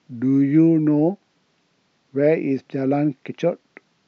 do you know where is Jalan Kechot